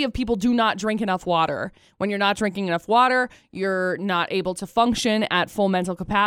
of people do not drink enough water when you're not drinking enough water you're not able to function at full mental